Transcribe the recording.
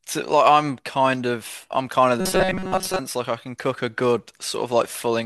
so, like I'm kind of I'm kind of the same in that sense. Like I can cook a good sort of like full